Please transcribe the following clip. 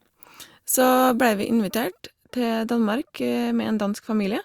Så ble vi invitert til Danmark med en dansk familie.